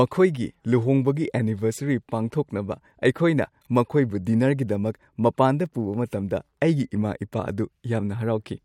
ꯃꯈꯣꯏꯒꯤ ꯂꯨꯍꯣꯡꯕꯒꯤ ꯑꯦꯅꯤꯚꯔꯁꯔꯤ ꯄꯥꯡꯊꯣꯛꯅꯕ ꯑꯩꯈꯣꯏꯅ ꯃꯈꯣꯏꯕꯨ ꯗꯤꯟꯅꯔꯒꯤꯗꯃꯛ ꯃꯄꯥꯟꯗ ꯄꯨꯕ ꯃꯇꯝꯗ ꯑꯩꯒꯤ ꯏꯃꯥ-ꯏꯄꯥ ꯑꯗꯨ ꯌꯥꯝꯅ ꯍꯔꯥꯎꯈꯤ꯫